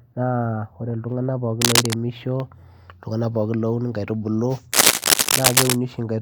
naa ore iltung'anak pookin loiremisho iltung'anak pookin loun nkaitubulu naa keuni oshi